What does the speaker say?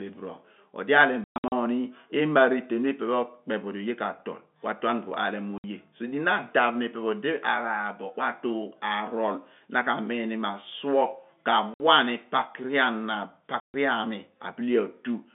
amoovb naan ima areten pho ipe ekpe bo do oye k'atol ku abile bo alem oye. Ku edighi yaar di na adaph mi ipe pho odi aghaaph bo ku atuugh ni radighi, na ka miin ni mo asuo k'adua pakiri ana r'ami abile atu